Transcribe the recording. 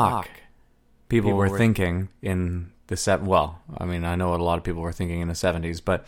fuck people were thinking in the set. Well, I mean, I know what a lot of people were thinking in the 70s, but